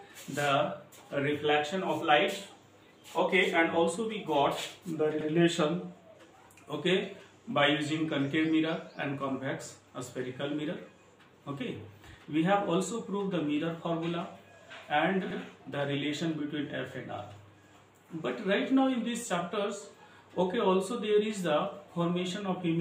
the reflection of light okay and also we got the relation okay by using concave mirror and convex spherical mirror okay we have also proved the mirror formula and the relation between f and r but right now in these chapters okay also there is the formation of